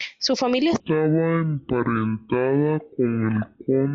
Su familia estaba emparentada con el conde